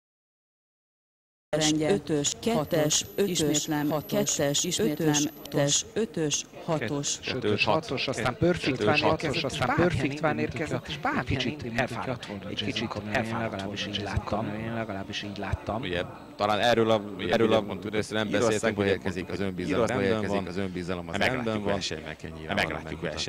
nem hivatalos befutási Kettes, ötös, hatos. Ismétlem, kettes, ötös, hatos. Kettes. ötös, hatos. aztán Perfect Van érkezett, és bármilyen indi, mint hogyha egy kicsit elfáradt volna Jason Conner, én legalábbis így láttam. Ugye talán erről a ugye mondtuk, hogy Írországba érkezik, az önbizalom rendben van, hát meglátjuk versenyben kell nyilvánvalóan megmutatni,